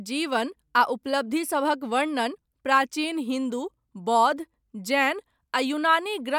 जीवन आ उपलब्धिसभक वर्णन, प्राचीन हिन्दू, बौद्ध, जैन आ यूनानी